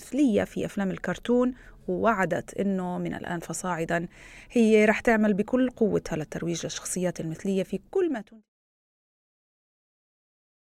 مثليه في افلام الكرتون ووعدت انه من الان فصاعدا هي رح تعمل بكل قوتها للترويج للشخصيات المثليه في كل ما تنتجه شركتها من افلام كرتون.